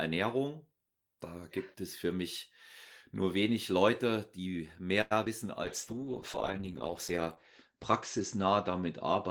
Ernährung da gibt es für mich nur wenig Leute, die mehr wissen als du, vor allen Dingen auch sehr praxisnah damit arbeiten